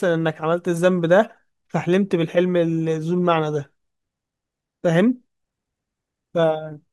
انك عملت الذنب ده فحلمت بالحلم ال- ذو المعنى ده فاهم فانا